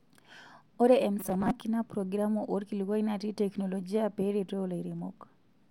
Ore M-Samaki naa progiramu orkilikwai natii teknologia peretoo ilairemok.